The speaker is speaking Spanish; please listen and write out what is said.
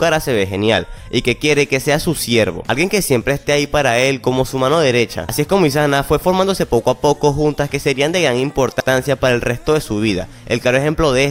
cara se ve genial y que quiere que sea su siervo, alguien que siempre esté ahí para él como su mano derecha. Así es como Izana fue formándose poco a poco juntas que serían de gran importancia para el resto de su vida. El claro ejemplo de